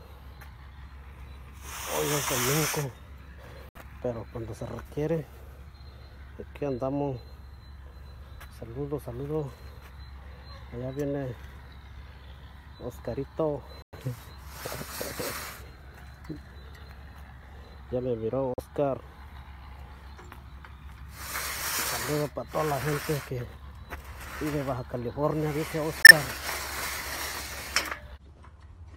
Hoy es domingo. Pero cuando se requiere. Aquí andamos. Saludos, saludos. Allá viene Oscarito. ya me miró Oscar. saludo para toda la gente que vive Baja California, dice Oscar.